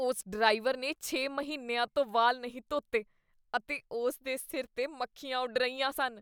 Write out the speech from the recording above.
ਉਸ ਡਰਾਈਵਰ ਨੇ ਛੇ ਮਹੀਨਿਆਂ ਤੋਂ ਵਾਲ ਨਹੀਂ ਧੋਤੇ ਅਤੇ ਉਸ ਦੇ ਸਿਰ 'ਤੇ ਮੱਖੀਆਂ ਉੱਡ ਰਹੀਆਂ ਸਨ।